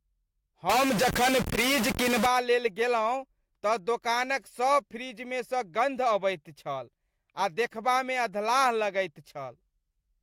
हम जखन फ्रिज कीनबा लेल गेलहुँ तऽ दोकानक सभ फ्रिजमे सँ गन्ध अबैत छल आ देखबामे अधलाह लगैत छल।